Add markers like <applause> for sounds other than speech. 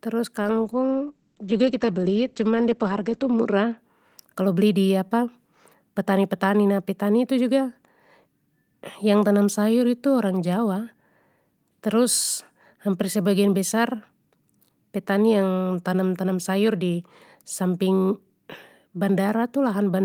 terus kangkung, juga kita beli cuman de pu harga itu murah, kalo beli di <hesitation> petani petani, nah petani itu juga yang tanam sayur itu orang jawa, terus hampir sebagian besar petani yang tanam tanam sayur di, samping, bandara lahan